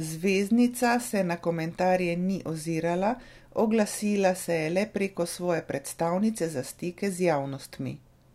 Zvezdnica se na komentarje ni ozirala, oglasila se je le preko svoje predstavnice za stike z javnostmi.